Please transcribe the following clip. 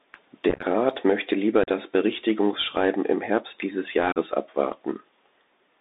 Der Rat möchte lieber das Berichtigungsschreiben im Herbst dieses Jahres abwarten.